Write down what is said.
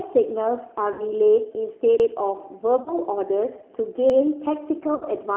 signals are relayed instead of verbal orders to gain tactical